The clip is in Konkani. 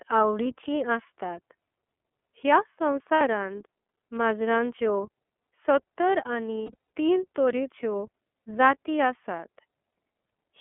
आवडीच्या अस्तात हे संसारांत। माझरांचे सत्तर आणि तीन तोरेंच्यो जाती असतात।